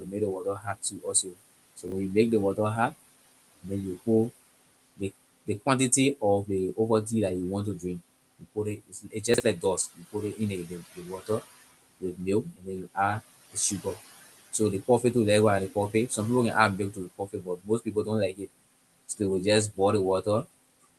make ley water hot too also so when you make ley water hot and then you will put ley quantity of ley oval tea you want to drink you put ley is just like dust you put ley in ley ley water with milk and then you add ley sugar so ley coffee too likewise ley coffee some people can add milk to ley coffee but most people don't like it so ley just boil ley water and